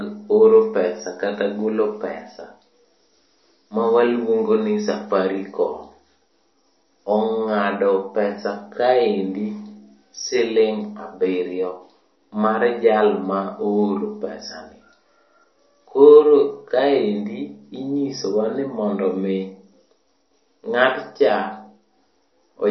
oro pesa kata golo pesa mawaluongoni Safaricom, ong'ado pesa kaendi siling' abiriyo mar jalma ooro pesa ni. Koro kaendi inyisowa ni mondomi ng'atcha